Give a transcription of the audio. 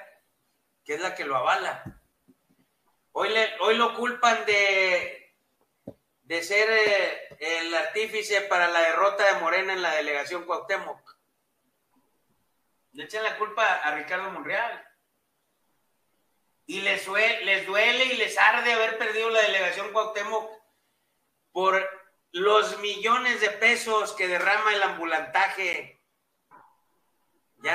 que es la que lo avala. Hoy, le, hoy lo culpan de, de ser... Eh, el artífice para la derrota de Morena en la delegación Cuauhtémoc. Le echan la culpa a Ricardo Monreal. Y les, les duele y les arde haber perdido la delegación Cuauhtémoc por los millones de pesos que derrama el ambulantaje. Ya